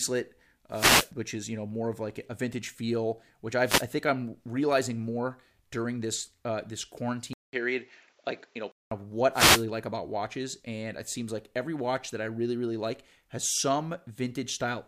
bracelet uh, which is you know more of like a vintage feel which I've, i think i'm realizing more during this uh, this quarantine period like you know kind of what I really like about watches and it seems like every watch that I really really like has some vintage style